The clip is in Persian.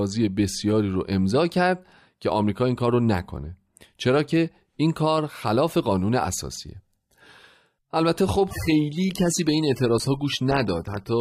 بسیاری رو امضا کرد که آمریکا این کار رو نکنه چرا که این کار خلاف قانون اساسیه البته خب خیلی کسی به این اعتراض ها گوش نداد حتی